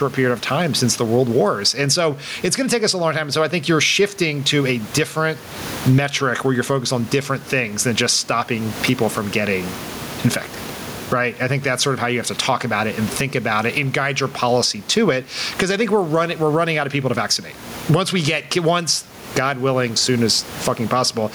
short period of time since the world wars and so it's going to take us a long time so i think you're shifting to a different metric where you're focused on different things than just stopping people from getting infected right? I think that's sort of how you have to talk about it and think about it and guide your policy to it because I think we're running we're running out of people to vaccinate. Once we get once God willing, soon as fucking possible,